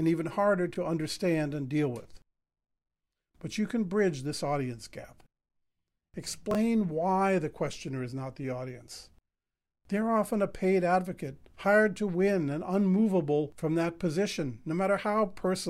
and even harder to understand and deal with. But you can bridge this audience gap. Explain why the questioner is not the audience. They're often a paid advocate, hired to win and unmovable from that position, no matter how personable